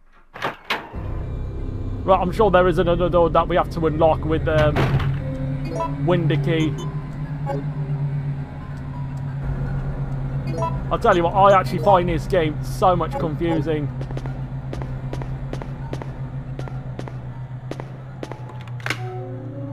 I'm sure there is another door that we have to unlock with um, Winder Key. I'll tell you what, I actually find this game so much confusing.